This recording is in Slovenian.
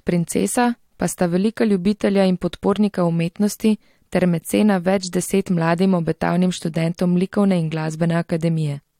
princesa pa sta velika ljubitelja in podpornika umetnosti ter mecena več deset mladim obetavnim študentom likovne in glasbene akademije.